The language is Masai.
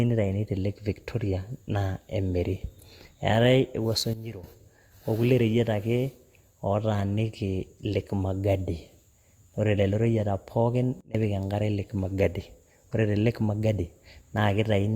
neitaini te lake Victoria naa emiri, eatai ewuaso nyiro okule reyieta ake otaaniki lake Magadi, ore lelo reyieta pookin nepik enkare lake Magadi, ore te lake Magadi naa keitaini